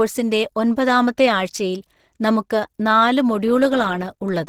കോഴ്സിന്റെ ഒൻപതാമത്തെ ആഴ്ചയിൽ നമ്മുക്ക് നാല് മോഡ്യൂളുകൾആണ് ഉള്ളത്.